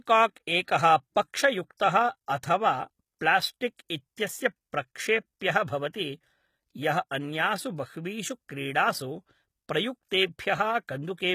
shuttlecock एकः पक्षयुक्तः अथवा प्लास्टिक् इत्यस्य प्रक्षेप्यः भवति यः अन्यासु बह्वीषु क्रीडासु प्रयुक्तेभ्यः कन्दुकेभ्यः